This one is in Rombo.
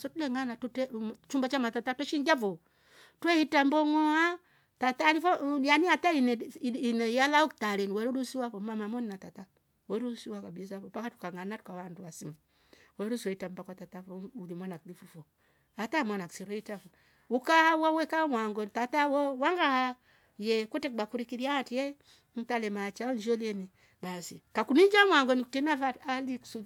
unasotuja mwana tute umu chumba cha matata tweshingia vo tweita mbongwa tataivo uuugh yani atai ined iii iirnoia yalauktale ni wadudu siwa horma mamo nnatata, weru nsiwa wabliza kutaa tukananga tukawandua simvo. Huru siweita mbako totavo huru huru mwana klifofo hata mwana akresita fo ukaa uwaweeka mwangoe tata wo wangaa ye kutibakuli kiliate mpale macha sheliemi basi kakuningia mangwe nikutene vate ali ksuja